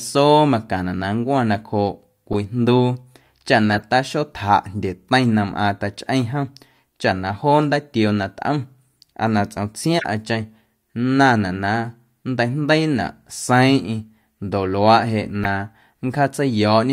liaasoo macaⁿnaꞌ na nncwaⁿ nacjooꞌ cwii jnduu chaꞌ na taxotjaꞌ jndyeteiⁿ na mꞌaaⁿ tachꞌeⁿ jom chaꞌ na joo ndaatioo na tꞌom aa na tsꞌom tsiaⁿꞌaⁿcheⁿ nnaⁿnaꞌ na nnteijndeiinaꞌ seiiⁿꞌeiⁿ ndoꞌ luaaꞌ jeꞌ na nncjaatseiyo̱o̱ꞌñenaꞌ